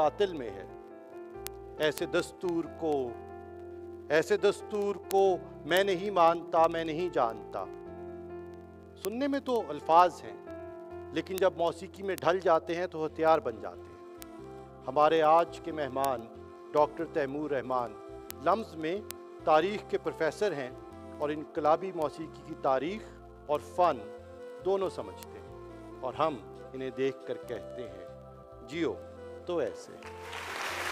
कातिल में है ऐसे दस्तूर को ऐसे दस्तूर को मैं नहीं मानता मैं नहीं जानता सुनने में तो अल्फाज हैं लेकिन जब मौसीकी में ढल जाते हैं तो हथियार बन जाते हैं हमारे आज के मेहमान डॉक्टर तैमूर रहमान लम्स में तारीख़ के प्रोफेसर हैं और इनकलाबी मौसीकी की तारीख और फ़न दोनों समझते हैं और हम इन्हें देख कर कहते हैं जियो तो ऐसे